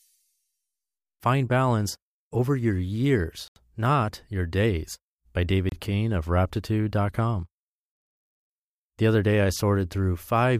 Find balance over your years, not your days, by David Cain of Raptitude.com. The other day, I sorted through five